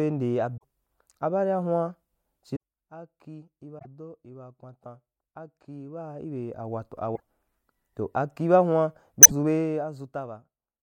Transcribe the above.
baī nde abei abaaria huan akhi iɓa nyadodo iba kpitan akhtri baa ibe toh akhi baa huan re dʒu-be aʒuta ba